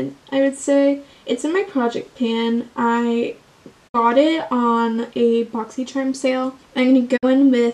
I would say. It's in my project pan. I bought it on a BoxyCharm sale. I'm going to go in with